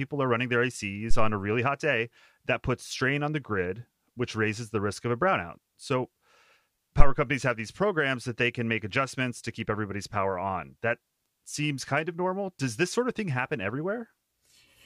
people are running their ACs on a really hot day, that puts strain on the grid, which raises the risk of a brownout. So power companies have these programs that they can make adjustments to keep everybody's power on. That seems kind of normal. Does this sort of thing happen everywhere?